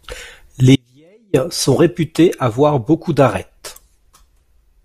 Les sont réputées avoir beaucoup d'arêtes.